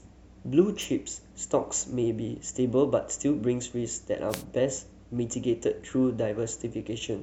blue chips stocks may be stable but still brings risk that are best mitigated through diversification